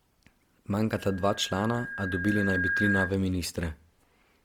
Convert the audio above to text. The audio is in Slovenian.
Manjkata dva člana, a dobili naj bi tri nove ministre.